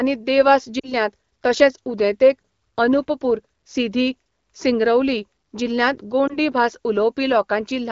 आनी देवास जिल्ह्यांत तशेंच उदेंतेक अनुपपूर, सिधी, सिंगरौली जिल्ह्यांत गोंडी भास उलोवपी लोकांची